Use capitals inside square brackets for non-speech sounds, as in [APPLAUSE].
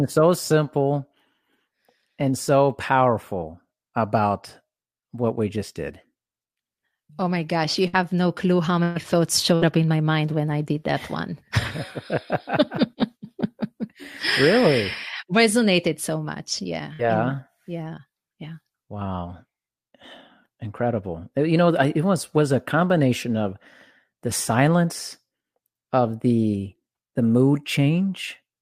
so simple and so powerful about what we just did. Oh my gosh, you have no clue how many thoughts showed up in my mind when I did that one. [LAUGHS] really? [LAUGHS] Resonated so much. Yeah. Yeah. And, yeah. Yeah. Wow. Incredible. You know, it was was a combination of the silence of the the mood change